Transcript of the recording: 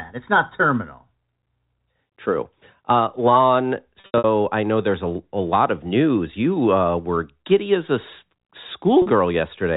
that. It's not terminal. True. Uh, Lon, so I know there's a, a lot of news. You uh, were giddy as a s- schoolgirl yesterday